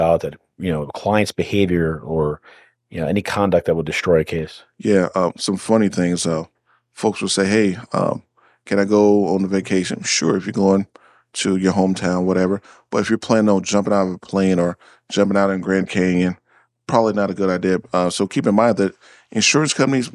about that? You know, client's behavior or you know any conduct that would destroy a case. Yeah, um, some funny things. Uh, folks will say, "Hey, um, can I go on the vacation?" Sure, if you're going to your hometown, whatever. But if you're planning on jumping out of a plane or jumping out in Grand Canyon, probably not a good idea. Uh, so keep in mind that insurance companies,